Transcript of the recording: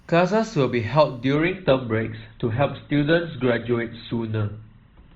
classes will be held during term breaks to help students graduate sooner